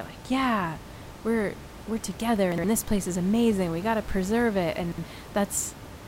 like, yeah, we're we're together and this place is amazing. We got to preserve it and that's